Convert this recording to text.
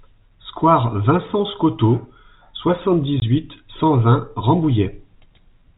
Square Vincent Scotto, soixante-dix-huit, cent vingt Rambouillet